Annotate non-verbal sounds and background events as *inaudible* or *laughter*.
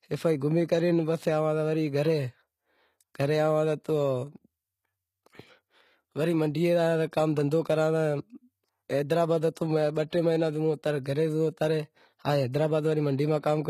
تا *unintelligible* گھومے کرے پسے آواں تا گھرے، گھرے آواں تا تو وری منڈیئے زاواں تا، کام دہندہو کراں تا *unintelligible* ہوے